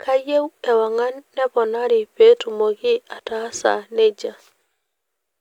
kayieu ewangan neponari petumoki ataasa nija